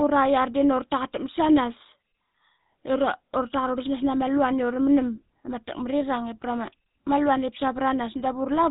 ura i yara de nani orotaqatakmat sanas i ura taqarurisnas nama laun i uramnam ama takmarirang ip prama luan ip savaranas dap uralavu